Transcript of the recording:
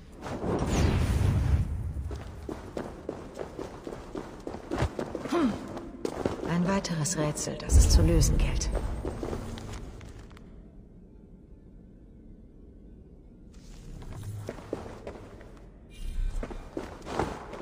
Ein weiteres Rätsel, das es zu lösen gilt.